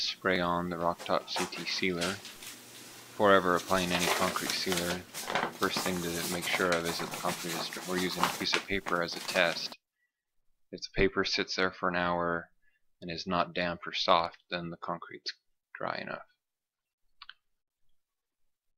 spray on the Rocktop CT sealer. Before ever applying any concrete sealer, first thing to make sure of is that the concrete is dry. We're using a piece of paper as a test. If the paper sits there for an hour and is not damp or soft, then the concrete's dry enough.